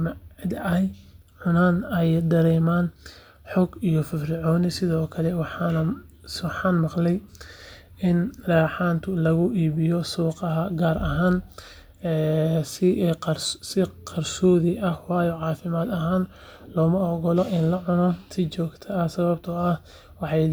cunaan ay dareemaan xoog iyo firfircooni sidoo kale waxaan maqlay in dhagxantan lagu iibiyo suuqyada qaar si qarsoodi ah waayo caafimaad ahaan looma oggola in la cuno si joogto ah sababtoo ah waxay